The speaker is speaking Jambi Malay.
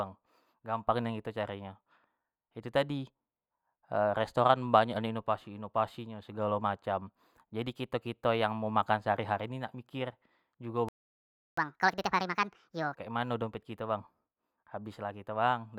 bang, gampang nian kito tu nyari nyo, itu tadi restoran banyak inovasi-inovasi nyo segalo macam jadi kito-kito yang mau makan sehari-hari ini nak mikir jugo bang, kalo kito tiap hari makan yo kek mano dompet kito bang, habis lah kito bang